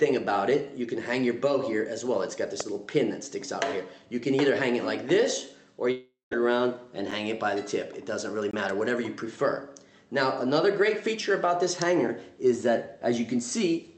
thing about it, you can hang your bow here as well. It's got this little pin that sticks out here. You can either hang it like this, or it around and hang it by the tip. It doesn't really matter, whatever you prefer. Now, another great feature about this hanger is that, as you can see,